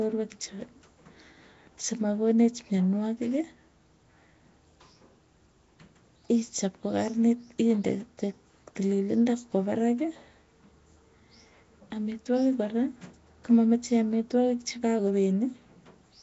porwek chu. Simakonech mianwagiki, ichop ko karnit inde, tililindo kwa parakii, amitwogik kora komamache amitwogik kora komamache amitwogik chikakopeni,